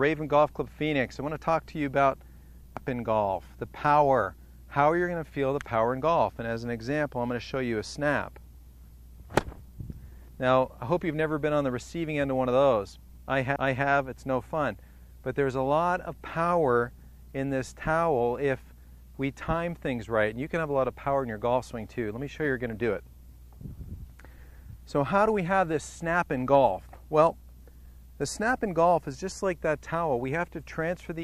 Raven Golf Club Phoenix. I want to talk to you about in golf, the power, how you're going to feel the power in golf. And as an example, I'm going to show you a snap. Now, I hope you've never been on the receiving end of one of those. I have, it's no fun. But there's a lot of power in this towel if we time things right. And you can have a lot of power in your golf swing too. Let me show you you're going to do it. So how do we have this snap in golf? Well, the snap in golf is just like that towel. We have to transfer the